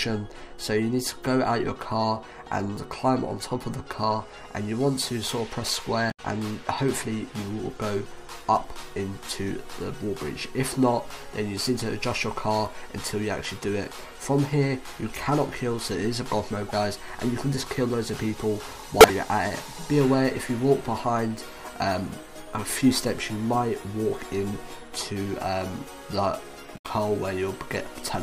so you need to go out your car and climb on top of the car, and you want to sort of press square, and hopefully you will go up into the wall breach. If not, then you need to adjust your car until you actually do it. From here, you cannot kill, so it is a god mode, guys, and you can just kill loads of people while you're at it. Be aware if you walk behind um, a few steps, you might walk into um, the hole where you'll get teleported